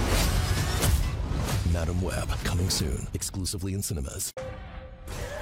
Madame Web, coming soon, exclusively in cinemas.